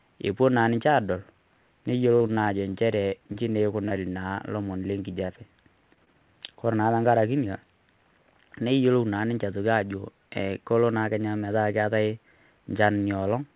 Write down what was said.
epuo naa ninje adol neyiolou naa njere eji eikunari elomon lee nkijiape ore naa tenkaraki enaa neyiolou naa ninje Ajo kelo naa ometaa kitokini ataa enchan ena oleng